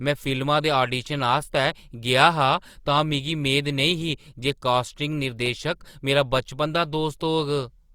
में फिल्मा दे आडीशन आस्तै गेआ हा, तां मिगी मेद नेईं ही जे कास्टिंग निर्देशक मेरा बचपन दा दोस्त होग।